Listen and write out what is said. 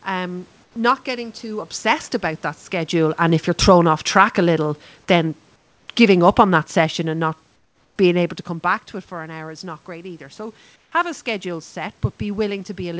Um, not getting too obsessed about that schedule. And if you're thrown off track a little, then giving up on that session and not being able to come back to it for an hour is not great either. So have a schedule set, but be willing to be a